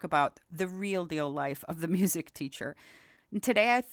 about the real deal life of the music teacher. And today I